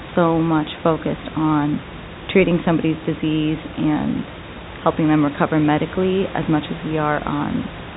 so much focused on treating somebody's disease and helping them recover medically as much as we are on